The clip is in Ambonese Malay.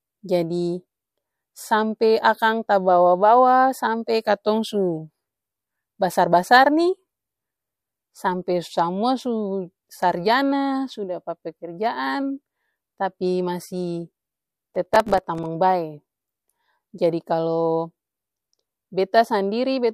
jadi sampe akang tabawa-bawa sampe katong su basar-basar nih, sampe samua su sarjana sudapa pekerjaan tapi masi tetap batamang bae. Jadi kalu beta sandiri beta